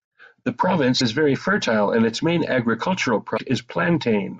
The province is very fertile and its main agricultural product is plantain.